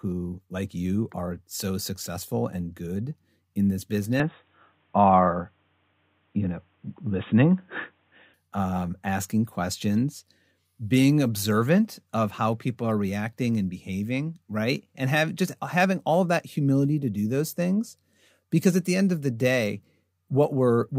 who, like you, are so successful and good in this business are, you know, listening, um, asking questions, being observant of how people are reacting and behaving, right? And have just having all of that humility to do those things, because at the end of the day, what we're